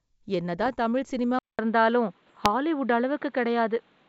என்னதான் தமிழ் சினிமா வளர்ந்தாலும் ஹாலிவுட் அளவுக்கு கிடையாது.